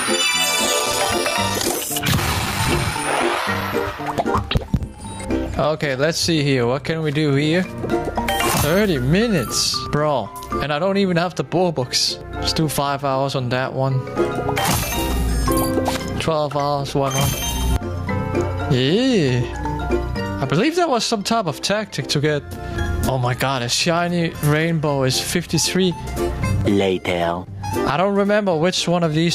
Okay, let's see here. What can we do here? 30 minutes. Bro. And I don't even have the bull books. Let's do 5 hours on that one. 12 hours, one on. Yeah. I believe that was some type of tactic to get... Oh my god, a shiny rainbow is 53. Later. I don't remember which one of these